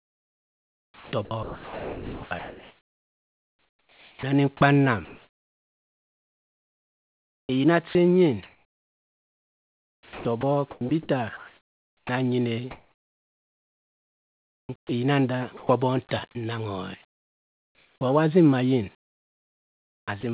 ntoh obok enungho obinokpabi nenin kpanem ntoh obok mbi-ita nanyineh eyinanda obok nta nnongho kawa atsin mah ayin atsin